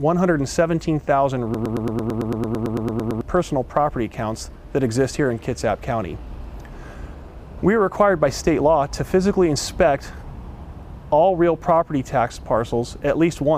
117,000 personal property accounts that exist here in Kitsap County. We are required by state law to physically inspect all real property tax parcels at least once